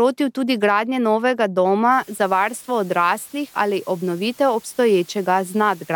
lotil tudi gradnje novega doma za varstvo odraslih ali obnovitev obstoječega z